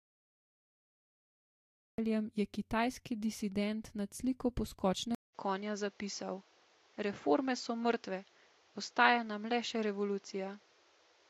prijateljem, je kitajski disident nad sliko poskočnega konja zapisal: 'Reforme so mrtve, ostaja nam le še revolucija!